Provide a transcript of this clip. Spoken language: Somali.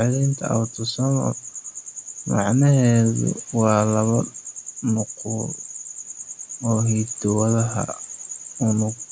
autosomal macnaheedu waa laba nuqul oo hiddo-wadaha unug